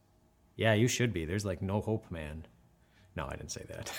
Yeah, you should be. There's like no hope, man. No, I didn't say that.